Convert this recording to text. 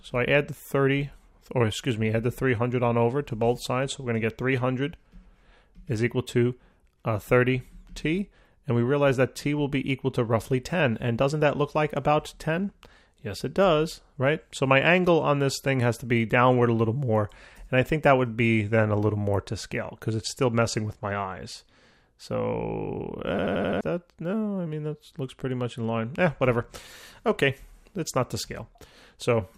So I add the 30, or excuse me, add the 300 on over to both sides. So we're going to get 300 is equal to uh, 30t. And we realize that t will be equal to roughly 10. And doesn't that look like about 10? Yes, it does, right? So my angle on this thing has to be downward a little more. And I think that would be then a little more to scale because it's still messing with my eyes. So I that, no, I mean, that looks pretty much in line. Yeah, whatever. Okay, it's not to scale. So